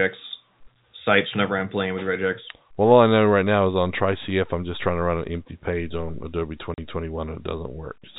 regex sites whenever I'm playing with regex. Well, all I know right now is on TryCF, I'm just trying to run an empty page on Adobe 2021 and it doesn't work.